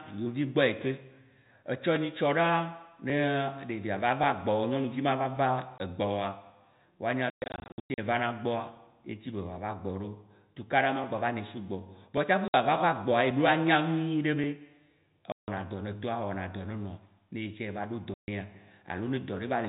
yewo vi gbɔe yike, etsɔ nyitsɔ ɖaa, ne ɖevia va va gbɔwòa woanya be anh, wò tsĩ evana egbɔ, ye ŋti be va va gbɔwo ɖo, tukaɖa ma gba va nɔe sugbɔ o. Vɔa tsaƒe woava va gbɔwòa, eɖo la nya nyui ɖe be, ewɔna dɔ ne tɔa, ewɔ na dɔ ne nɔa ne ye tsã ye va ɖo dɔ nea alo ne dɔ ɖe va le